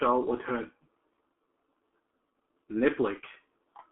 Shaw with her niblick.